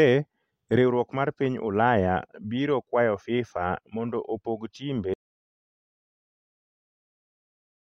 riwruok mar piny Ulaya biro kwayo Fifa mondo opog timbe